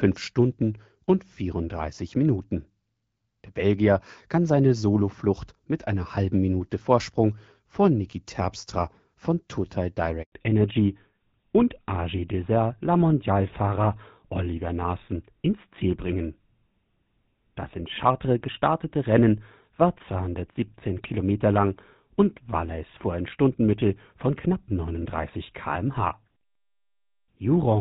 5 Stunden und 34 Minuten. Der Belgier kann seine Soloflucht mit einer halben Minute Vorsprung vor Niki Terpstra von Total Direct Energy und AG Dessert La Mondial-Fahrer Oliver Naassen ins Ziel bringen. Das in Chartres gestartete Rennen war 217 Kilometer lang und Wallace fuhr ein Stundenmittel von knapp 39 km/h. Juron.